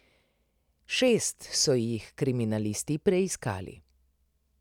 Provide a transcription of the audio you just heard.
Šest so jih kriminalisti preiskali.